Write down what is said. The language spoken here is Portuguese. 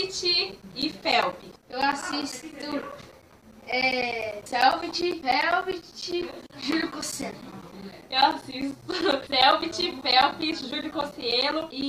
e Felp. Eu assisto é, Selbit, Felbit, Júlio Cosseno. Eu assisto Selbit, Felps, Júlio Cocielo e